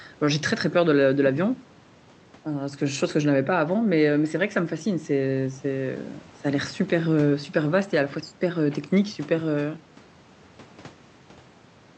bon, j'ai très très peur de la- de l'avion. Euh, ce que, chose que je n'avais pas avant, mais, euh, mais c'est vrai que ça me fascine. C'est, c'est, euh, ça a l'air super, euh, super vaste et à la fois super euh, technique, super. euh,